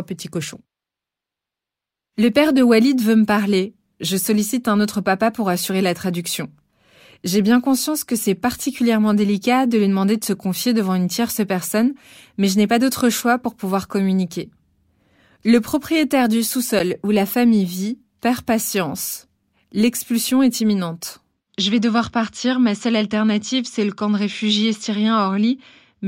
petits cochons. Le père de Walid veut me parler, je sollicite un autre papa pour assurer la traduction. J'ai bien conscience que c'est particulièrement délicat de lui demander de se confier devant une tierce personne, mais je n'ai pas d'autre choix pour pouvoir communiquer. Le propriétaire du sous-sol où la famille vit perd patience. L'expulsion est imminente. Je vais devoir partir, ma seule alternative c'est le camp de réfugiés syriens à Orly,